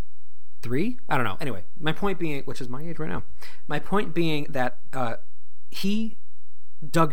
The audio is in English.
i don't know anyway my point being which is my age right now my point being that uh he dug